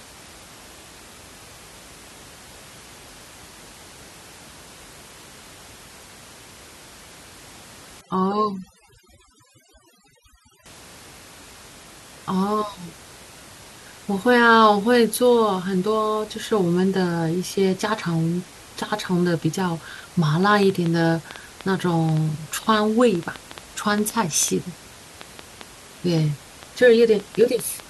哦哦，我会啊，我会做很多，就是我们的一些家常家常的比较麻辣一点的那种川味吧，川菜系的，对，就是有点有点复